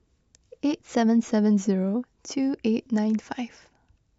eight seven seven zero two eight nine five